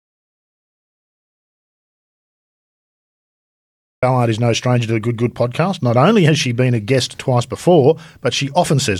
Very Ballard is no stranger to the Good Good podcast. Not only has she been a guest twice before, but she often says